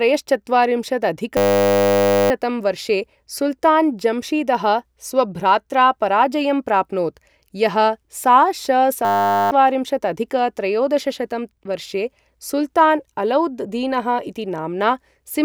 त्रयश्चत्वारिंशदधिक त्रयोदशशतं वर्षे सुल्तान् जम्शीदः स्वभ्रात्रा पराजयं प्राप्नोत्, यः सा.श. सप्तचत्वारिंशदधिक त्रयोदशशतं वर्षे सुल्तान् अलौद् दीनः इति नाम्ना